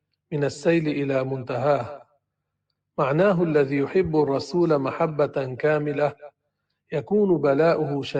من السيل إلى منتهاه معناه الذي يحب الرسول محبة كاملة يكون بلاؤه